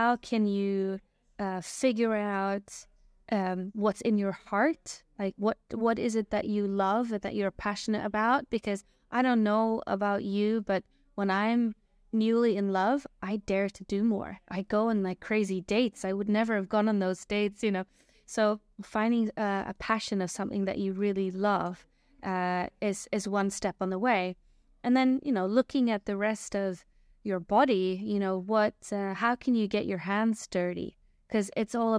how can you uh, figure out um, what's in your heart like what what is it that you love that you're passionate about because i don't know about you but when i'm newly in love i dare to do more i go on like crazy dates i would never have gone on those dates you know so finding uh, a passion of something that you really love uh, is is one step on the way and then you know looking at the rest of your body you know what uh, how can you get your hands dirty because it's all